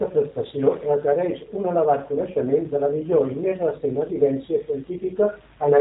prestació requereix un elevat coneixement de la millor i més recent evidència científica en